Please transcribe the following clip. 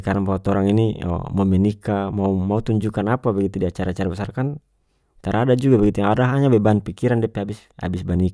kanan bahwa torang ini oh mo menikah mo mau tunjukan apa begitu di acara-acara besar kan tarada juga begitu yang ada hanya beban pikiran dia pe abis- abis banikah